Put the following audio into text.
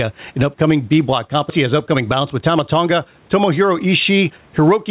in upcoming B Block competition. he has upcoming bouts with Tama Tonga, Tomohiro Ishii, Hiroki